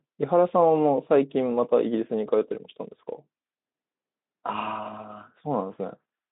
井原さんはもう最近またイギリスに行かれたりもしたんですかああー、そうなんですね。